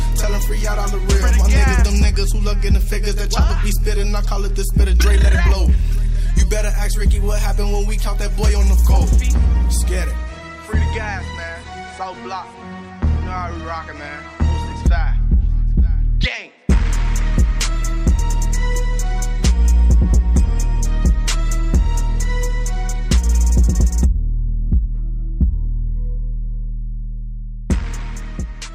Telling free out all the real. My niggas, them niggas who look in the figures. That chopper be spitting. I call it the spitter. Dre, let it blow. You better ask Ricky what happened when we caught that boy on the cold. Scared it. Free the gas, man. South block. You know how we rockin', man.